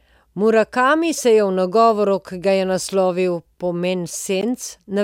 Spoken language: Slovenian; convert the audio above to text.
Murakami se je v nagovoru, ki ga je naslovil Pomen senc